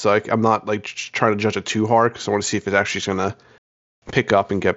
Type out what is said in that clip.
so like I'm not like trying to judge it too hard because I want to see if it's actually gonna pick up and get